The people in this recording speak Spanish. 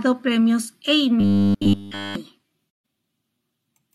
premios Emmy y Annie.